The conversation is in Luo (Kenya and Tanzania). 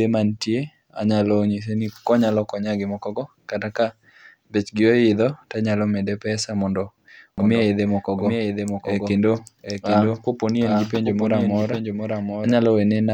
mantie anyalo nyise be konyalo konya be gimokogo, kabechgi oidho to anyalo mede pesa mondo omiya ydhe mokogo kendo kopo ni en gi penjo moro amora anyalo wene